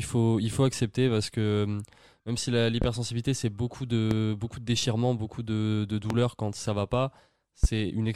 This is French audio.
faut, il faut accepter parce que euh, même si l'hypersensibilité, c'est beaucoup de, beaucoup de déchirements, beaucoup de, de douleur quand ça va pas, c'est une